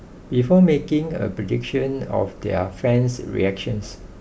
before making a prediction of their fan's reactions